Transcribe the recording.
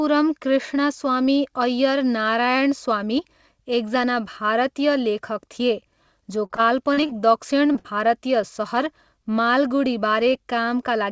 कृष्णस्वामी अय्यर नारायणस्वामी एकजना भारतीय लेखक थिए जो काल्पनिक दक्षिण भारतीय सहर मालगुडीबारे कामका